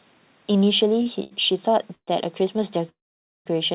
initially he she thought that a Christmas decoration